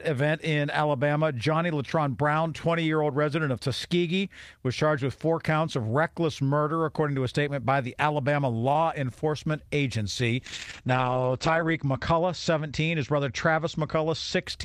event in Alabama. Johnny Latron Brown, 20 year old resident of Tuskegee, was charged with four counts of reckless murder, according to a statement by the Alabama Law Enforcement Agency. Now, Tyreek McCullough, 17, his brother Travis McCullough, 16,